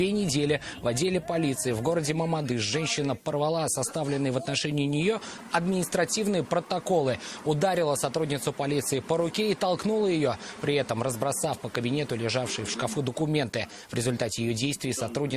недели в отделе полиции в городе Мамадыш женщина порвала составленные в отношении нее административные протоколы, ударила сотрудницу полиции по руке и толкнула ее, при этом разбросав по кабинету лежавшие в шкафу документы. В результате ее действий сотрудница